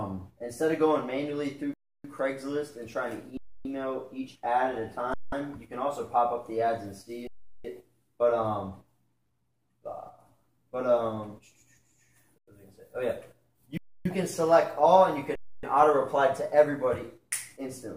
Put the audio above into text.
um, instead of going manually through Craigslist and trying to email each ad at a time, you can also pop up the ads and see it. But, um, but, um, oh yeah, you can select all and you can auto reply to everybody instantly.